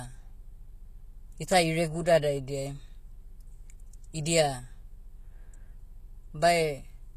ita ireguda daidiai, idia, bae,